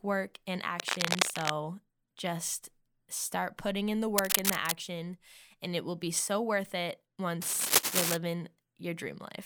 work and action. So just start putting in the work and the action, and it will be so worth it once you're living your dream life